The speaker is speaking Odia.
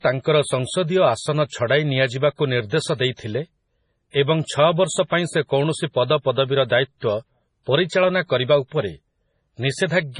ତାଙ୍କର ସଂସଦୀୟ ଆସନ ଛଡ଼ାଇ ନିଆଯିବାକୁ ନିର୍ଦ୍ଦେଶ ଦେଇଥିଲେ ଏବଂ ଛଅ ବର୍ଷ ପାଇଁ ସେ କୌଣସି ପଦପଦବୀର ଦାୟିତ୍ୱ ପରିଚାଳନା କରିବା ଉପରେ ନିଷେଧାଜ୍ଞା